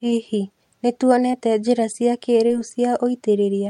Hihi, nĩ tuonete njĩra cia kĩrĩu cia ũitĩrĩria?